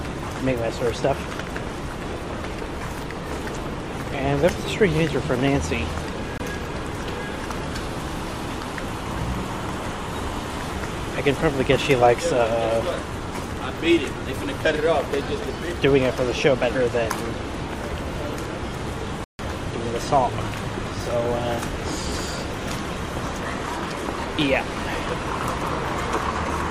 make that sort of stuff. And that was the street user from Nancy. I can probably guess she likes uh, I beat it. They finna cut it off. They just doing it for the show better than doing the song. So, uh, yeah.